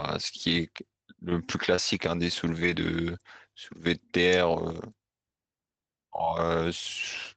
ce qui est le plus classique, hein, des soulevés de, soulevés de terre, euh, oh, euh, sou-